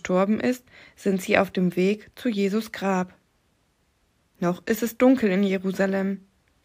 gestorben ist, sind sie auf dem Weg zu Jesus Grab. Noch ist es dunkel in Jerusalem.